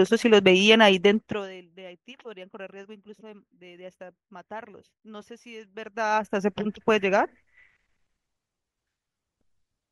si los veían ahí dentro de, de Haití podrían correr riesgo incluso de, de, de hasta matarlos. No sé si es verdad hasta ese punto puede llegar.